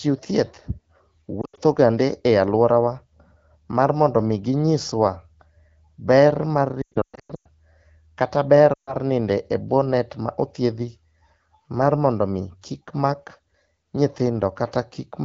thieth wuotho gande e aluorawa mar mondo mi ginyiswa ber mar rito ler kata ber mar ninde e bwo net ma othiedhi mar mondo mi kik mak nyithindo kata